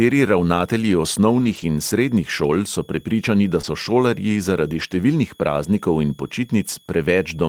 ravnatelji osnovnih in srednjih šol so prepričani, da so šolarji zaradi številnih praznikov in počitnic preveč